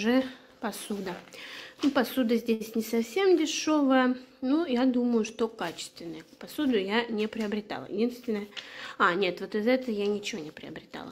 уже посуда. Ну, посуда здесь не совсем дешевая, но ну, я думаю, что качественная. Посуду я не приобретала. Единственное... А, нет, вот из этого я ничего не приобретала.